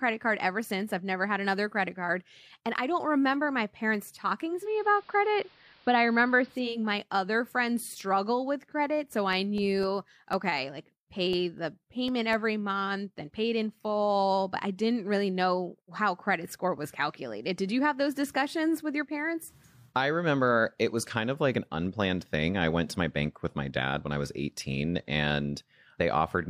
credit card ever since. I've never had another credit card. And I don't remember my parents talking to me about credit, but I remember seeing my other friends struggle with credit. So I knew, okay, like pay the payment every month and paid in full. But I didn't really know how credit score was calculated. Did you have those discussions with your parents? I remember it was kind of like an unplanned thing. I went to my bank with my dad when I was 18 and they offered